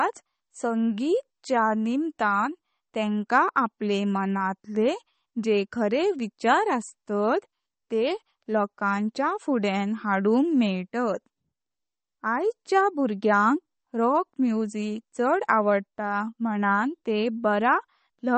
संगीत च्या निमतान तेंका आपले मं वटले जे खरे विचार आस्तात तेह लोकांच्या फुडयां हाडुंक मेळतात। आज च्या बर्ग्यांक रॉक म्यूजिक चड आंवत म्हुनंन तेह बारा ल्हाव